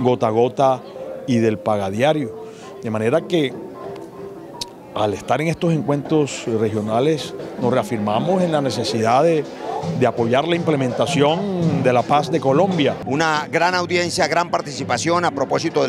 gota gota y del pagadiario? De manera que al estar en estos encuentros regionales nos reafirmamos en la necesidad de, apoyar la implementación de la paz de Colombia. Una gran audiencia, gran participación a propósito de